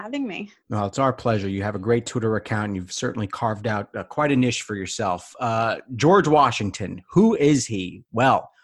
having me. Well, it's our pleasure. You have a great Twitter account and you've certainly carved out uh, quite a niche for yourself. Uh, George Washington, who is he? Well,